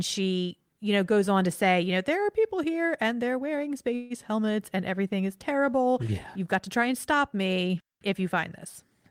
she, you know, goes on to say, you know, there are people here and they're wearing space helmets and everything is terrible. Yeah. You've got to try and stop me if you find this.